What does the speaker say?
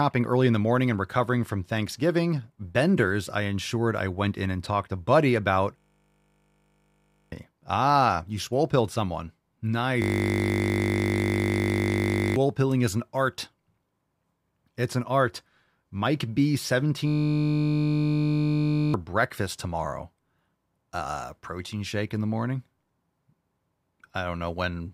shopping early in the morning and recovering from Thanksgiving, Benders, I ensured I went in and talked to Buddy about me. Ah, you swole pilled someone. Nice. swole pilling is an art. It's an art. Mike B seventeen breakfast tomorrow? Uh, protein shake in the morning. I don't know when